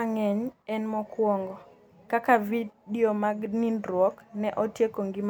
mangeny en mokuongo ,Kaka vidio mag nindruok ne otieko ngima